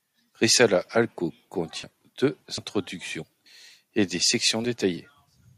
Risalah al-Huquq contient deux introductions et des sections détaillées.